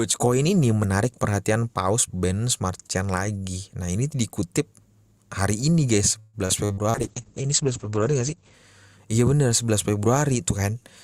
Dogecoin ini menarik perhatian paus Ben smart chain lagi. Nah ini dikutip hari ini guys 11 Februari. Eh, eh ini 11 Februari gak sih? Iya bener 11 Februari itu kan.